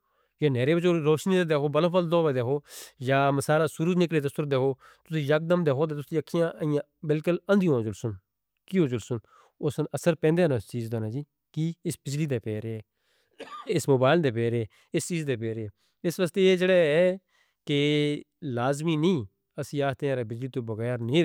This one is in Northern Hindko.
یہ نیرے بچو روشنی دے دیکھو بلب پھڑھ دے دیکھو یا مسارہ سورج نکلے تو سورج دیکھو یک دم دیکھو کہ آپ کی آنکھیں بالکل اندھی ہو جڑتے ہیں کیا ہو جڑتے ہیں ان پر اثر پیدا ہیں اس چیز کا کی اس بجلی دے پیرے اس موبائل دے پیرے اس چیز دے پیرے۔ اس واسطے یہ جو ہے کہ لازمی نہیں کہ ہم بجلی تو بغیر نہیں